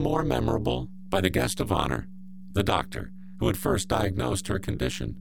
more memorable by the guest of honor, the doctor, who had first diagnosed her condition.